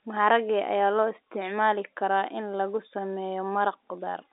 Maharage ayaa loo isticmaali karaa in lagu sameeyo maraq khudaar.